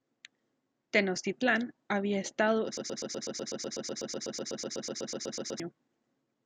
Tenochtitlan había estado año.